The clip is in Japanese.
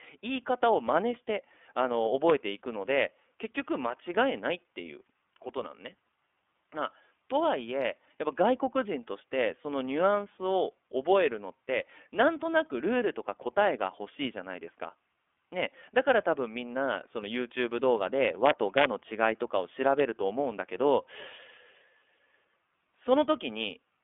言い方を真似してあの覚えていくので結局間違えないっていうことなんね。なとはいえやっぱ外国人としてそのニュアンスを覚えるのってなんとなくルールとか答えが欲しいじゃないですか。ね、だから多分みんなその YouTube 動画で和とがの違いとかを調べると思うんだけどその時に